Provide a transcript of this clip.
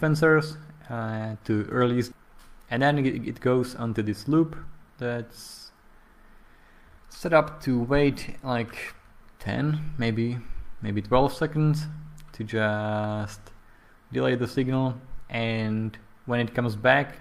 dispensers uh, to release and then it, it goes onto this loop that's set up to wait like 10 maybe maybe 12 seconds to just delay the signal and when it comes back